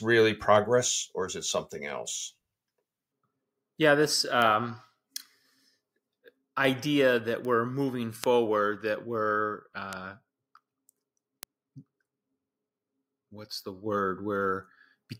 really progress or is it something else? Yeah, this um, idea that we're moving forward, that we're uh, what's the word? We're